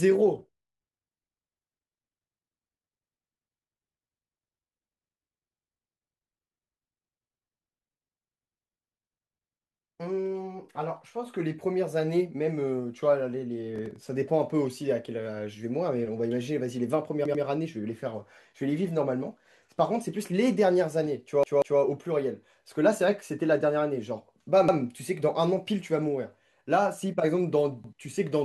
zéro. Hum, alors, je pense que les premières années, même, euh, tu vois, les, les- ça dépend un peu aussi à quel âge je vais moi, mais on va imaginer, vas-y, les 20 premières années, je vais les faire, euh, je vais les vivre normalement. Par contre, c'est plus les dernières années, tu vois, au pluriel. Parce que là, c'est vrai que c'était la dernière année. Genre, bam, tu sais que dans un an pile, tu vas mourir. Là, si par exemple, dans, tu sais que dans